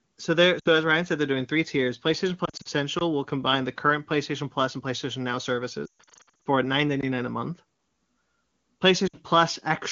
So there, so as Ryan said, they're doing three tiers. PlayStation Plus Essential will combine the current PlayStation Plus and PlayStation Now services for nine ninety nine a month. PlayStation Plus